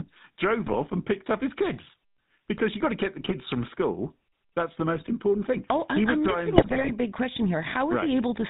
drove off and picked up his kids because you've got to get the kids from school. That's the most important thing. Oh, I'm, I'm missing a very big question here. How was right. he able to